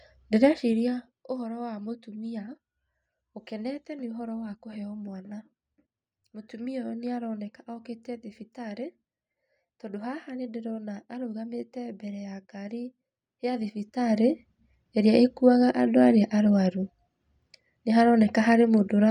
ndĩreciria ũhoro wa mũtumia, ũkenete nĩ ũhoro wa kũheo mwana. Mũtumia ũyũ nĩ aroneka okĩte thibitarĩ tondũ haha nĩndĩrona arũgamĩte mbere ya ngari ya thibitarĩ ĩrĩa ĩkuaga andũ arĩa arwaru. Nĩ haroneka harĩ mũndũ